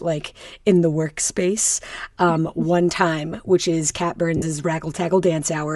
like in the workspace um, one time which is Kat Burns's raggle taggle dance hour